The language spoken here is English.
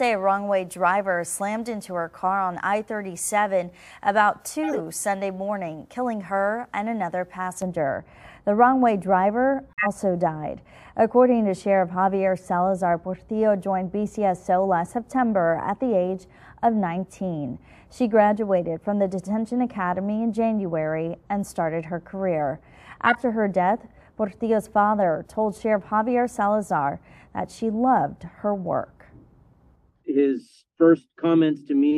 say a wrong-way driver slammed into her car on I-37 about 2 Sunday morning, killing her and another passenger. The wrong-way driver also died. According to Sheriff Javier Salazar, Portillo joined BCSO last September at the age of 19. She graduated from the Detention Academy in January and started her career. After her death, Portillo's father told Sheriff Javier Salazar that she loved her work. His first comments to me